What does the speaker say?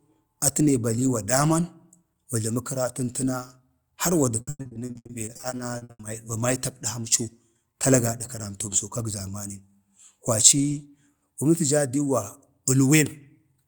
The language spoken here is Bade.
atəne baliwa daman wa jləmə kəratən təna har wa də kalgənən bem be ana da ana va maitag dəhamco tala gadag kərotomso kan zamanu. kwaci gomnati jaadiwa əlwen